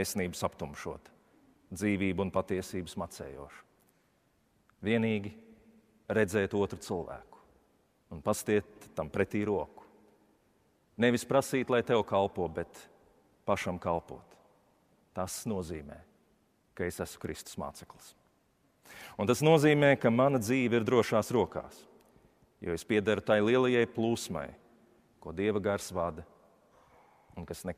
netaisnības aptumšot, dzīvību un patiesības macējošu. Vienīgi redzēt otru cilvēku un pastiet tam pretī roku. Nevis prasīt, lai tev kalpo, bet pašam kalpot. Tas nozīmē, ka es esmu Kristus māceklis. Un tas nozīmē, ka mana dzīve ir drošās rokās, jo es piedaru tai lielajai plūsmai, ko Dieva gars vada un kas